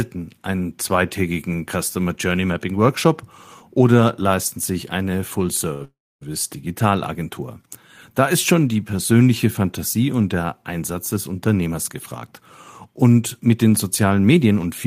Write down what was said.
selten einen zweitägigen Customer Journey Mapping Workshop oder leisten sich eine Full-Service Digitalagentur. Da ist schon die persönliche Fantasie und der Einsatz des Unternehmers gefragt. Und mit den sozialen Medien und